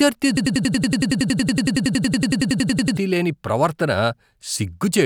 లేని ప్రవర్తన సిగ్గుచేటు.